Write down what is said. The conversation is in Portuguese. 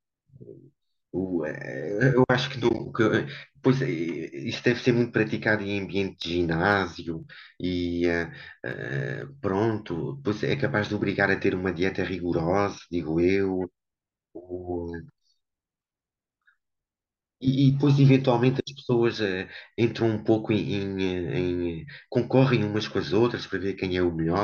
o eh, eu acho que, não, que eh, pois, eh, isso deve ser muito praticado em ambiente de ginásio e eh, eh, pronto, pois é capaz de obrigar a ter uma dieta rigorosa, digo eu. E, e depois, eventualmente, as pessoas eh, entram um pouco em, em, eh, em- concorrem umas com as outras para ver quem é o melhor.